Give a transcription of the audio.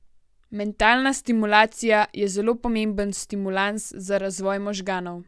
Mentalna stimulacija je zelo pomemben stimulans za razvoj možganov.